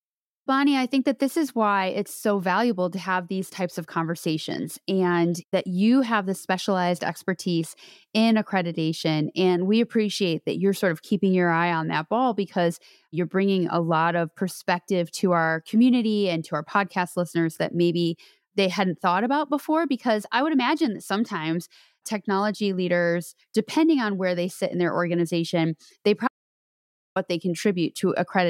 Bonnie, I think that this is why it's so valuable to have these types of conversations and that you have the specialized expertise in accreditation. And we appreciate that you're sort of keeping your eye on that ball because you're bringing a lot of perspective to our community and to our podcast listeners that maybe they hadn't thought about before. Because I would imagine that sometimes technology leaders, depending on where they sit in their organization, they probably what they contribute to